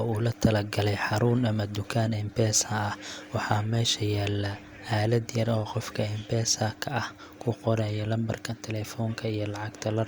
uu la tagayo xarun ama dukaan M-Pesa ah. Waxaa meesha yaalla aalad yar oo qofka M-Pesa ka ahi ku qorayo lambarka taleefanka iyo lacagta la